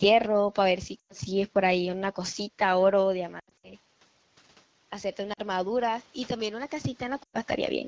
hierro para ver si consigues por ahí una cosita, oro, diamante, hacerte una armadura y también una casita en la cueva estaría bien,